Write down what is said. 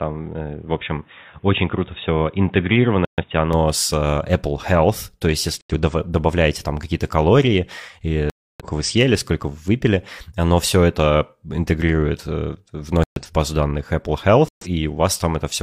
там, э, в общем, очень круто все интегрировано, кстати, оно с э, Apple Health, то есть если вы добавляете там какие-то калории, и вы съели, сколько вы выпили, оно все это интегрирует, э, вносит в базу данных Apple Health, и у вас там это все